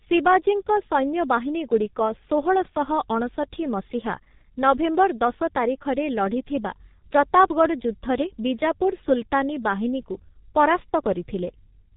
ଶିବାଜୀଙ୍କ ସୈନ୍ୟବାହିନୀଗୁଡ଼ିକ ଷୋହଳଶହ ଅଣଷଠି ମସିହା ନଭେମ୍ବର ଦଶ ତାରିଖରେ ଲଢ଼ିଥିବା ପ୍ରତାପଗଡ଼଼ ଯୁଦ୍ଧରେ ବିଜାପୁର ସୁଲତାନି ବାହିନୀକୁ ପରାସ୍ତ କରିଥିଲେ ।